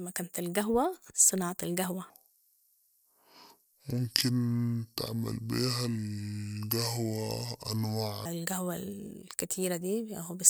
مكنة القهوة صناعة القهوة ممكن تعمل بيها القهوة انواع القهوة الكتيرة دي ياهو